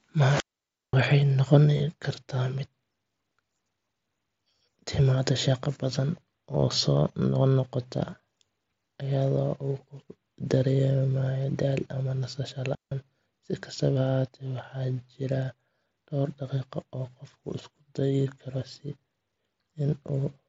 Macuuntu waxay noqon kartaa mid ku timaada shaqo badan oo soo noqnoqota, iyadoo uu qofku dareemo daal ama nasasho la'aan. Si kastaba ha ahaatee, waxa jira dhowr dariiqo oo qofku isku dayi karo si uu ugu